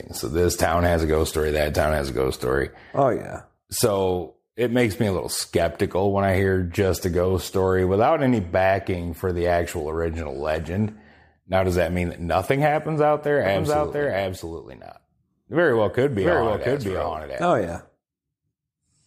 So this town has a ghost story, that town has a ghost story. Oh, yeah. So it makes me a little skeptical when I hear just a ghost story without any backing for the actual original legend. Now, does that mean that nothing happens out there? Absolutely not. It very well could be a haunted ass road. Oh, yeah.